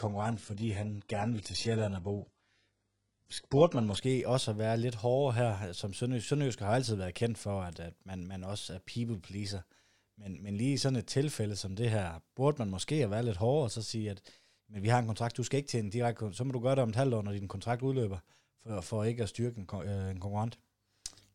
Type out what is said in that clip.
konkurrent, fordi han gerne vil til Sjælland og bo. Burde man måske også være lidt hårdere her, som Sønderjysk, Sønderjysk har altid været kendt for, at, at man, man også er people pleaser. Men, men lige i sådan et tilfælde som det her, burde man måske at være lidt hårdere og så sige, at men vi har en kontrakt, du skal ikke til en direkte så må du gøre det om et halvt år, når din kontrakt udløber, for, for ikke at styrke en, øh, en konkurrent.